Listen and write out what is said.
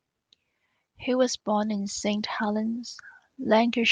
He was born in Saint Helens, Lancashire,